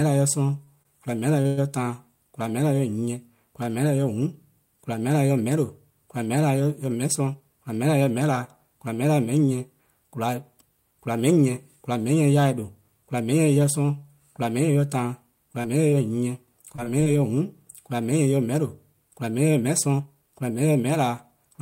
:meheh'na 'yor 'sororn', :kwlaa :meheh'na 'yor taan, :kwlaa :meheh'na 'yor nyieh, :kwlaa :meheh'na 'yor :mm', :kwlaa :meheh'na 'yor :meheh'lo, :kwlaa :meheh'na 'yor :meheh' 'sorn, :kwlaa :meheh'na 'yor :meheh'na, :kwlaa :meheh'na 'yor :meheh' nyieh, :kwlaa :meheh' nyieh, :kwlaa :meheh' nyieh 'yor-eh :due', :kwlaa :meheh' nyieh 'yor 'sororn', :kwlaa :meheh' nyieh 'yor taan, :kwlaa :meheh' nyieh 'yor nyieh, :kwlaa :meheh' nyieh 'yor :mm', :kwlaa :meheh' nyieh 'yor :meheh'lo, :kwlaa :meheh' nyieh 'yor :meheh' 'sorn, :kwlaa :meheh' nyieh 'yor :meheh'na, :kwlaa